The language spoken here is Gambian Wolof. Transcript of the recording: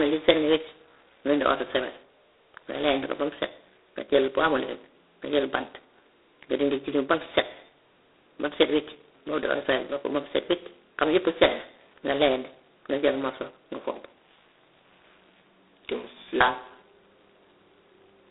ne lii set na wecc, jënd odsawel ngay leyandi ko ba mu set, nga jël boo amul we nga jël bant nga dindi tilim ba mu set, ba mu set wicc, mun nga def odsawel ba ko ba mu set wicc, xam yëpp set na, nga leyandi nga jël morso nga fomp waa.